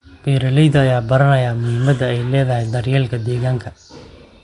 Beeralayda ayaa baranaya muhiimadda ay leedahay daryeelka deegaanka.